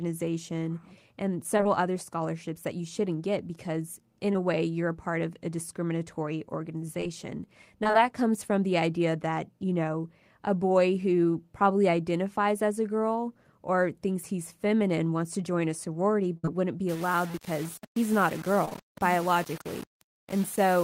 organization and several other scholarships that you shouldn't get because in a way you're a part of a discriminatory organization. Now that comes from the idea that, you know, a boy who probably identifies as a girl or thinks he's feminine wants to join a sorority but wouldn't be allowed because he's not a girl biologically. And so